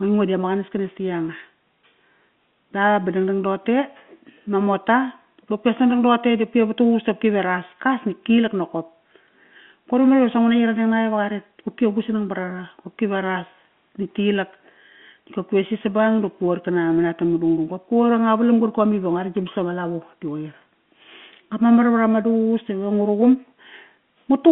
Baingo diama qanaskanes di yanga. Ba, ba dangdang toqote, ma mota bopkias dangdang toqote diopki ve duququs tiopkive ve ras. Kas nitk kilak nokop. Koir memar ivasa ngu na yiradeng naqa iva qaret. Qopki va ras natk tilak. Qopki ve si sabangang di qopki qoir kana manatam ma dungdung. Qopki qoir anga qavalam qarkom ive ngu rigam sama lavo, di qoir. Qop mamar varama duququs ti ve ngu ruqum, ngu